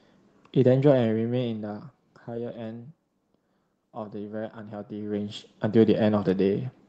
it then dropped and remained in the higher end of the even unhealthy range until the end of the day